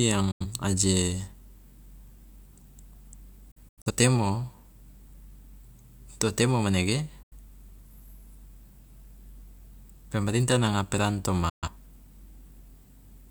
yang aje to temo to temo manege pemerintah nanga peran toma